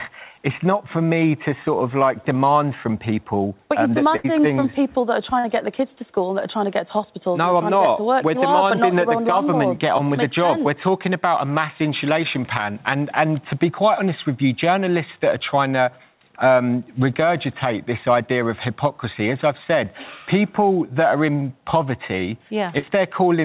it's not for me to sort of like demand from people. But you're um, demanding things... from people that are trying to get the kids to school, that are trying to get to hospitals. No, I'm not. We're you demanding are, not that the government get on with the job. Sense? We're talking about a mass insulation pan, and and to be quite honest with you, journalists that are trying to um, regurgitate this idea of hypocrisy. As I've said, people that are in poverty, yeah. if they're calling